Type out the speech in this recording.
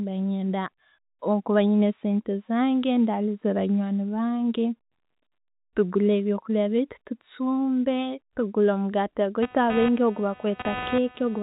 ne'nyenda bwenkuba ninasente zange, ndabiize banywani bange, tugure ebyo'kulya baitu, tuchumbe, tugule omugaati gwaitu, abaingi gwe bakweta cake,